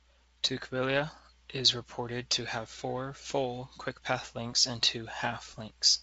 Tukwila is reported to have four "full" QuickPath links and two "half" links.